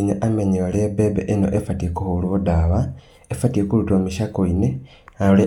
nginya amenye ũrĩa mbembe ĩno ĩbatie kũhũrwo ndawa, ĩbatie kũrutwo mĩcakweinĩ, na ũrĩa